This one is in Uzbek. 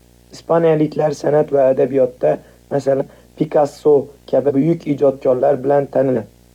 Ispaniyaliklar san'at va adabiyotda, masalan, Picasso kabi buyuk ijodkorlar bilan tanilgan.